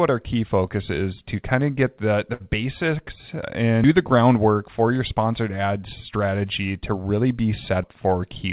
what our key focus is to kind of get the the basics and do the groundwork for your sponsored ads strategy to really be set for